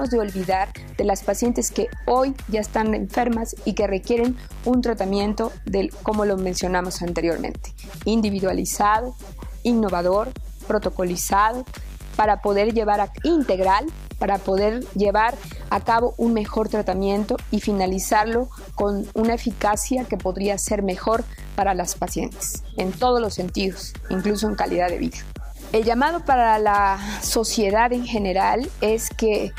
de olvidar de las pacientes que hoy ya están enfermas y que requieren un tratamiento del, como lo mencionamos anteriormente, individualizado, innovador, protocolizado, para poder llevar a integral para poder llevar a cabo un mejor tratamiento y finalizarlo con una eficacia que podría ser mejor para las pacientes, en todos los sentidos, incluso en calidad de vida. El llamado para la sociedad en general es que